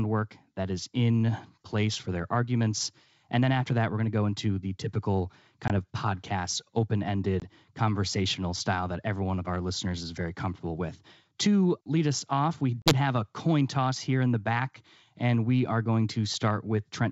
groundwork that is in place for their arguments. And then after that, we're going to go into the typical kind of podcast, open ended, conversational style that every one of our listeners is very comfortable with. To lead us off, we did have a coin toss here in the back, and we are going to start with Trent